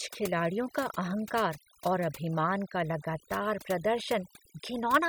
खिलाड़ियों का अहंकार और अभिमान का लगातार प्रदर्शन घिनौना